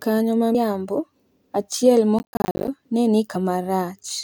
jokanyo mamiriambo achiel mokalo neni kama rach. Amesema faida za kijamii za muongo mmoja uliopita zilikuwa